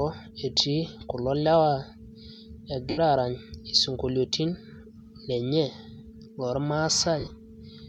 etii kulo lewa, egira aarany isinkoliotin lenye, loormaasae